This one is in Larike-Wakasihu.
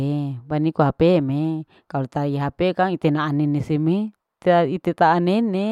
paniko hp me kalu tai hp kang ite naa nene seme tae ite ta anene